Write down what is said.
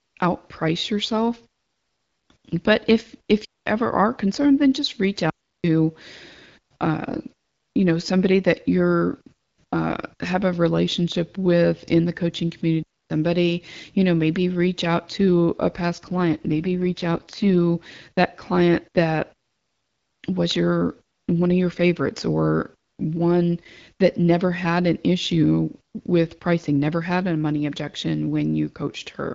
outprice yourself. But if if ever are concerned, then just reach to uh, you know somebody that you're uh, have a relationship with in the coaching community somebody you know maybe reach out to a past client maybe reach out to that client that was your one of your favorites or one that never had an issue with pricing never had a money objection when you coached her